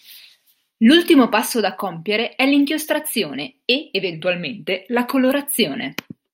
L'ultimo passo da compiere è l'inchiostrazione e, eventualmente, la colorazione.